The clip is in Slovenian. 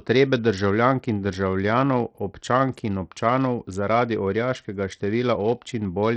potrebe državljank in državljanov, občank in občanov, zaradi orjaškega števila občin bolje